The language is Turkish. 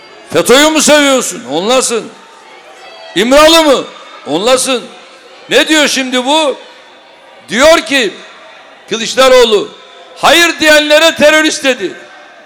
FETÖ'yü mu seviyorsun? Onlasın. İmralı mı? Onlasın. Ne diyor şimdi bu? Diyor ki Kılıçdaroğlu hayır diyenlere terörist dedi.